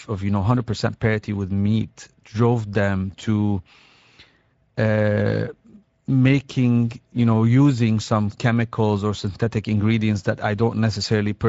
of you know 100% parity with meat drove them to uh, making, you know, using some chemicals or synthetic ingredients that I don't necessarily